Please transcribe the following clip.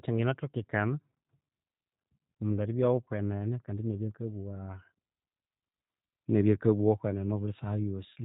kyangenathokekana omundu eribya gho kiwenene kandi enabya akabugha okwenene obulhi saha eyosi